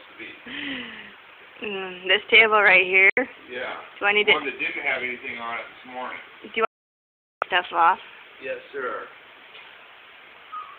to be. Mm, this table right here. Yeah. Do I need the to? One that didn't have anything on it this morning. Do stuff off? Yes, sir.